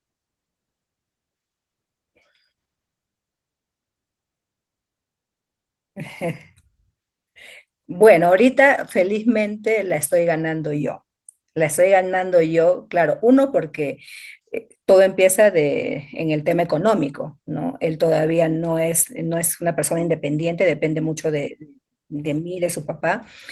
Bueno, ahorita felizmente la estoy ganando yo. La estoy ganando yo, claro, uno porque eh, todo empieza de, en el tema económico, ¿no? Él todavía no es, no es una persona independiente, depende mucho de, de mí, de su papá.